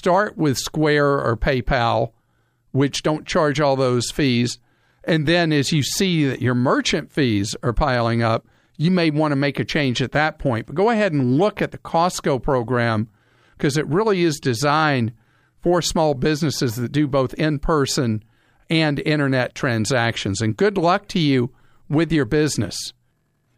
start with Square or PayPal, which don't charge all those fees. And then as you see that your merchant fees are piling up, you may want to make a change at that point. But go ahead and look at the Costco program because it really is designed for small businesses that do both in person and internet transactions. And good luck to you with your business.